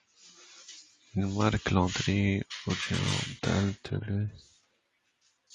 Il marque l'entrée orientale de l'Eyjafjörður.